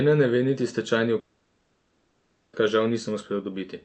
Cene ne ve niti stečajni podatka žal nisem uspel dobiti.